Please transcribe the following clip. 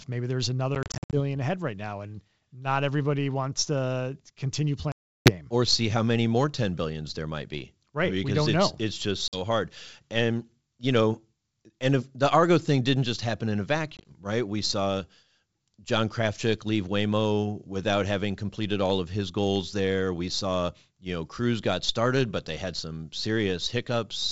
maybe there's another 10 billion ahead right now and not everybody wants to continue playing game or see how many more 10 billions there might be right because we don't it's, know. it's just so hard and you know and if the argo thing didn't just happen in a vacuum right we saw John Krafcik leave Waymo without having completed all of his goals there. We saw, you know, Cruise got started, but they had some serious hiccups.